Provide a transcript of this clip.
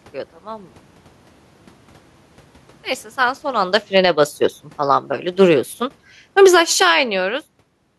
çıkıyor tamam mı? Neyse sen son anda frene basıyorsun falan böyle duruyorsun. Ama biz aşağı iniyoruz